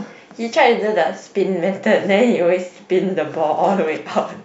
he tried to do the spin method then he always spin the ball all the way out